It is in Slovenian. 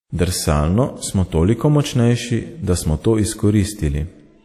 Drsalno smo toliko močnejši, da smo to izkoristili.